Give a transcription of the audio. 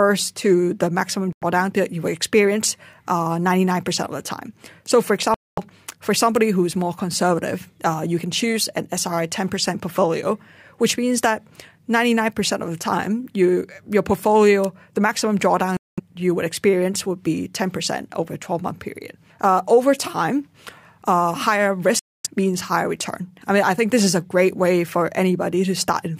refers to the maximum drawdown that you will experience uh, 99% of the time. So, for example, for somebody who's more conservative, uh, you can choose an SRI 10% portfolio, which means that 99% of the time, you, your portfolio, the maximum drawdown you would experience would be 10% over a 12 month period. Uh, over time, uh, higher risk means higher return. I mean, I think this is a great way for anybody to start